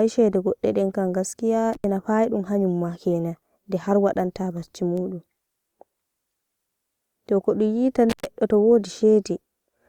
ayi shede goɗɗe ɗen kam gaskiya nafai ɗum hanyum ma kenan dehar waɗanta bacci muɗum, To koɗum yitani neɗɗo to wodi shede